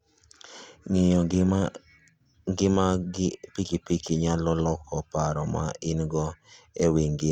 Ng'iyo ngima gi piki piki nyalo loko paro ma in-go e wi